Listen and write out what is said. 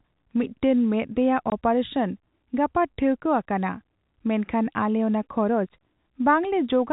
ᱢᱤᱫᱴᱟᱝ ᱢᱮᱫ ᱨᱮᱭᱟᱜ ᱚᱯᱟᱨᱮᱥᱚᱱ ᱜᱟᱯᱟ ᱴᱷᱟᱹᱣᱠᱟᱹᱣᱟᱠᱟᱱᱟ ᱢᱮᱱᱠᱷᱟᱱ ᱟᱞᱮ ᱚᱱᱟ ᱠᱷᱚᱨᱚᱪ ᱵᱟᱝᱞᱮ ᱡᱚᱜᱟᱲ